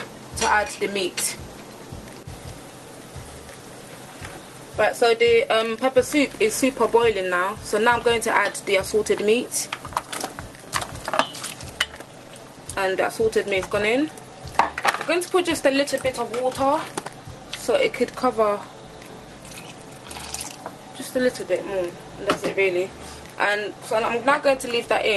to add the meat Right, so the um, pepper soup is super boiling now. So now I'm going to add the assorted meat. And the assorted meat's gone in. I'm going to put just a little bit of water so it could cover just a little bit more. And that's it really. And so I'm now going to leave that in